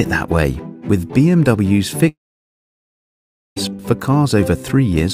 it that way with BMW's fixed for cars over three years